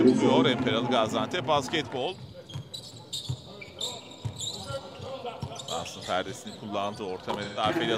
buluyor Emperal Gaziantep basketbol. Aslında perdesini kullandı. Orta mesafeli